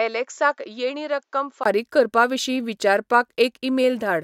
ऍलॅक्साक येणी रक्कम फारीक करपाविशीं विचारपाक एक ईमेल धाड